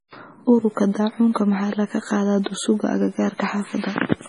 Uuruka dacunka maxa lakaqadha dusuga akakarka hafada .